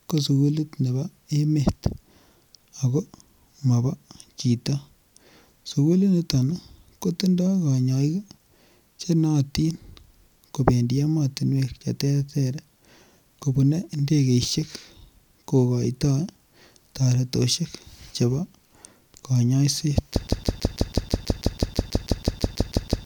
ko sukulit nebo emet ako mobo chito sukuliniton kobo kanyaik Che nootin kobendi emotinwek Che terter kobune ndegeisiek kokoito toretosiek chebo kanyoiset